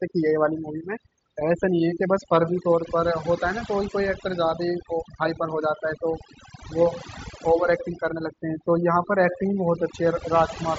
से की है ये वाली मूवी में ऐसा नहीं है कि बस फर्जी तौर पर होता है ना कोई कोई एक्टर ज्यादा ही हाइपर हो जाता है तो वो ओवर एक्टिंग करने लगते हैं तो यहाँ पर एक्टिंग भी बहुत अच्छी है राजकुमार